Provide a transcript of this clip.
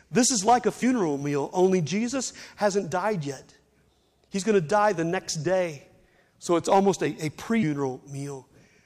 this is like a funeral meal, only Jesus hasn't died yet. He's going to die the next day. So it's almost a, a pre funeral meal,